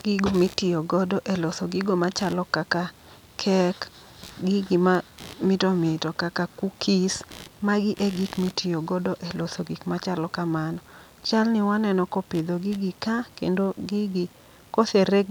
gigo mitiyo godo e loso gigo machalo kaka kek, gigi ma mito mito kaka kukis. Magi e gik mitiyogodo e loso gik machalo kamano. Jalni waneno kopidho gigi ka, kendo gigi kosereg